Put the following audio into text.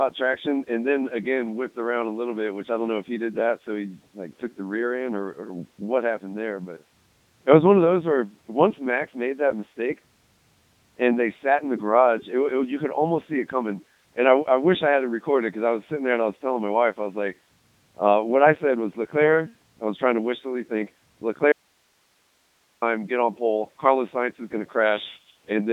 caught traction and then again whipped around a little bit which i don't know if he did that so he like took the rear end or, or what happened there but it was one of those where once max made that mistake and they sat in the garage it, it, you could almost see it coming and i, I wish i had it recorded because i was sitting there and i was telling my wife i was like uh, what i said was leclerc i was trying to wishfully think is time get on pole carlos Sainz is going to crash and